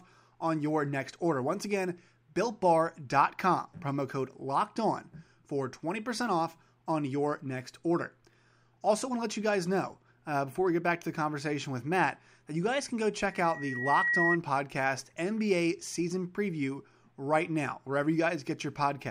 on your next order. Once again, builtbar.com. Promo code locked on for 20% off on your next order. Also, want to let you guys know uh, before we get back to the conversation with Matt that you guys can go check out the Locked On Podcast NBA season preview right now, wherever you guys get your podcast.